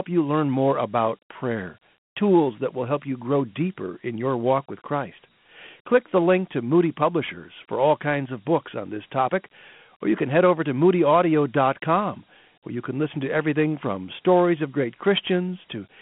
you learn more about prayer, tools that will help you grow deeper in your walk with Christ. Click the link to Moody Publishers for all kinds of books on this topic, or you can head over to moodyaudio.com where you can listen to everything from stories of great Christians to